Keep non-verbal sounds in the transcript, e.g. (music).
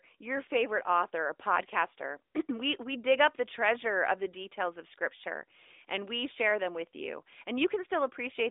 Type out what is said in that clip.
your favorite author or podcaster (clears throat) we we dig up the treasure of the details of scripture and we share them with you and you can still appreciate